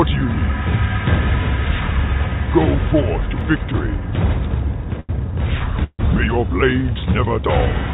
do you need? Go forth to victory. May your blades never dull.